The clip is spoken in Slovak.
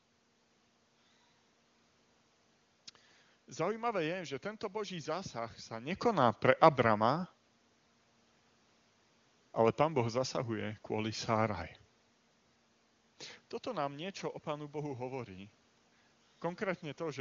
Zaujímavé je, že tento Boží zásah sa nekoná pre Abrama, ale Pán Boh zasahuje kvôli Sáraj. Toto nám niečo o Pánu Bohu hovorí. Konkrétne to, že